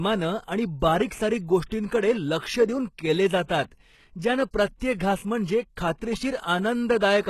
प्रेमानं आणि बारीकसारीक गोष्टींकडे लक्ष देऊन केले जातात, ज्यानं प्रत्येक घास म्हणजे खात्रीशीर आनंददायक